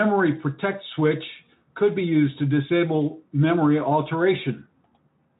"memory protect" switch could be used to disable memory alteration.